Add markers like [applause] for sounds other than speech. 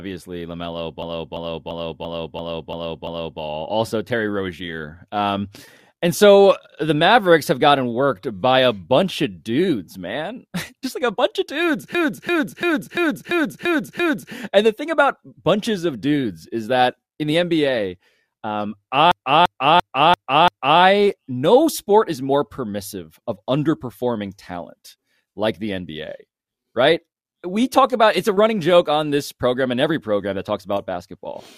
obviously LaMelo Ball, also Terry Rozier. Um, and so the Mavericks have gotten worked by a bunch of dudes, man. [laughs] Just like a bunch of dudes. And the thing about bunches of dudes is that in the NBA, um, I no sport is more permissive of underperforming talent like the NBA, right? We talk about it's a running joke on this program and every program that talks about basketball.